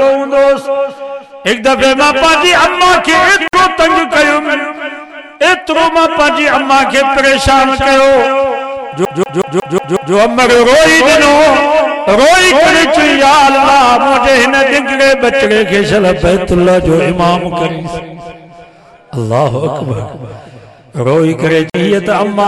हूंदो हुउसि दफ़े मां पंहिंजी अम्मा खे एतिरो तंग कयो एतिरो मां पंहिंजी अम्मा खे परेशान कयो जो अमर रोई ॾिनो रोई करे चई या अल्लाह मुंहिंजे हिन ढिंगड़े बचड़े खे शल बैतुल्ला जो इमाम करीसि अल्लाह अकबर रोई करे चाहिए त अम्मा